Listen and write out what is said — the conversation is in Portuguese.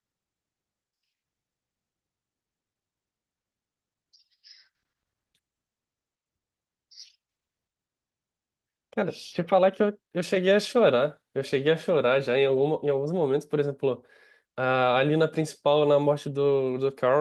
Cara, te falar que eu, eu cheguei a chorar. Eu cheguei a chorar já em, algum, em alguns momentos, por exemplo. Ah, ali na principal, na morte do, do Carl,